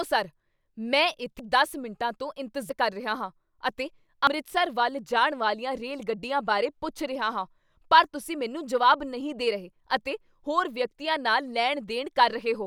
Sir! ਮੈਂ ਇੱਥੇ ਦਸ ਮਿੰਟਾਂ ਤੋਂ ਇੰਤਜ਼ਾਰ ਕਰ ਰਿਹਾ ਹਾਂ ਅਤੇ ਅੰਮ੍ਰਿਤਸਰ ਵੱਲ ਜਾਣ ਵਾਲੀਆਂ ਰੇਲ ਗੱਡੀਆਂ ਬਾਰੇ ਪੁੱਛ ਰਿਹਾ ਹਾਂ ਪਰ ਤੁਸੀਂ ਮੈਨੂੰ ਜਵਾਬ ਨਹੀਂ ਦੇ ਰਹੇ ਅਤੇ ਹੋਰ ਵਿਅਕਤੀਆਂ ਨਾਲ ਲੈਣ ਦੇਣ ਕਰ ਰਹੇ ਹੋ